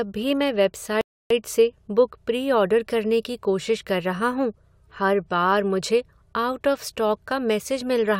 भी मैं वेबसाइट से बुक प्री ऑर्डर करने की कोशिश कर रहा हूँ, हर बार मुझे आउट ऑफ स्टॉक का मैसेज मिल रहा